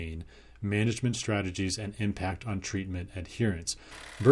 Gain, Management Strategies, and Impact on Treatment Adherence. Buried